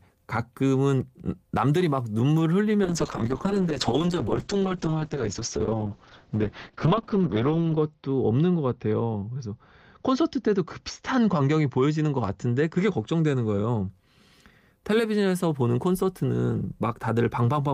가끔은 남들이 막 눈물 흘리면서 감격하는데 저 혼자 멀뚱멀뚱 할 때가 있었어요. 근데 그만큼 외로운 것도 없는 것 같아요. 그래서 콘서트 때도 그 비슷한 광경이 보여지는 것 같은데 그게 걱정되는 거예요. 텔레비전에서 보는 콘서트는 막 다들 방방방방